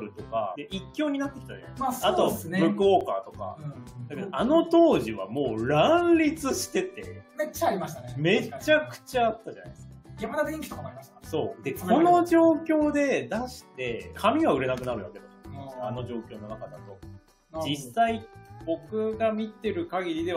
とかで一強になってきたじゃない、まあね、あとブクオーカーとか、うん、だけどあの当時はもう乱立しててめっちゃありましたねめちゃくちゃあったじゃないですか山田電機とかもありました、そうでこの状況で出して紙は売れなくなるわけだあの状況の中だと実際僕が見てる限りで